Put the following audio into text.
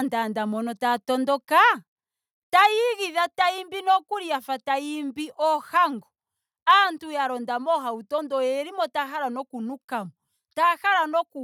mono taa tondoka taya igidha taa imbi nokuli yafa taa imbi oohango. Aantu ya londa moohauto ndele oyeli mo ya hala noku nukamo. Taya hala noku